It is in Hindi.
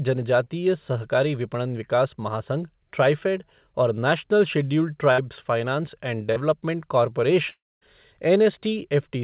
जनजातीय सहकारी विपणन विकास महासंघ ट्राइफ़ेड और national scheduled tribes finance and development corporation NSTFDC